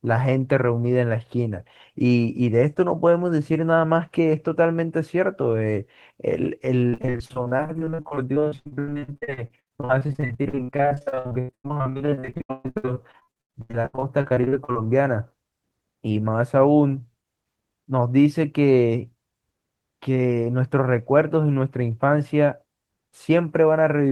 la gente reunida en la esquina. Y, y de esto no podemos decir nada más que es totalmente cierto. eh, el, el, el sonar de un acordeón simplemente nos hace sentir en casa, aunque estemos a miles de kilómetros de la costa Caribe colombiana. Y más aún, nos dice que nuestros recuerdos y nuestra infancia siempre van a